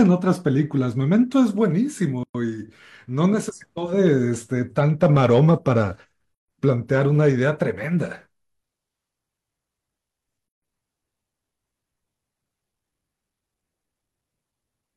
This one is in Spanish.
en otras películas. Memento es buenísimo y no necesitó de, este, tanta maroma para plantear una idea tremenda.